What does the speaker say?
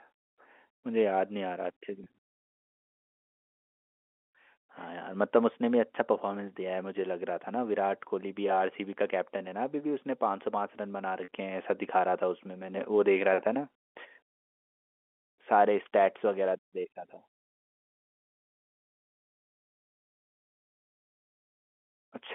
मुझे याद नहीं आ रहा अच्छे से हाँ यार मतलब उसने भी अच्छा परफॉर्मेंस दिया है मुझे लग रहा था ना विराट कोहली भी आरसीबी का कैप्टन है ना अभी भी उसने 505 रन बना रखे हैं ऐसा दिखा रहा था उसमें मैंने वो देख रहा था ना सारे स्टैट्स वगैरह देख रहा था अच्छा